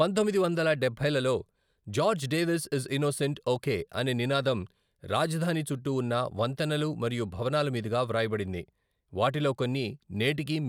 పంతొమ్మిది వందల డబ్బైలలో 'George Davis is innocent okay ' అనే నినాదం రాజధాని చుట్టూ ఉన్న వంతెనలు మరియు భవనాల మీదుగా వ్రాయబడింది, వాటిలో కొన్ని నేటికీ